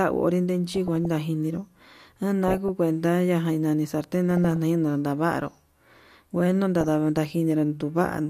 nune nechinro najinero, nanaju kuentaya na nani salten nanadino ndavanró kueno ndanajinro